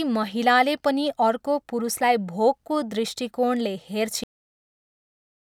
महिलाले पनि अर्को पुरुषलाई भोगको दृष्टिकेाणले हेर्छिन् उनी